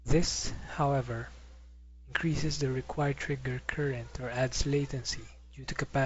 This, however, increases the required trigger current or adds latency due to capacitor